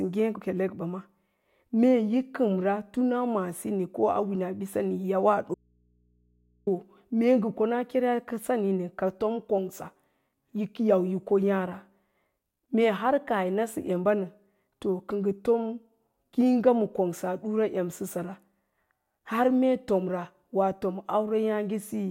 ngékelekbəmaa mee yi kəmra this a maasiní ko a winaɓisani yi yawaa to, mee ngə konaro keren a saniin ka tom kongsa yi yau yi ko yáára, mee har kaah yi nasə emba nə, kə ngə, tom ngiiga ma kongsa a ɗura ma amsəsara, har mee tomra kaa tom aureyáágesiyi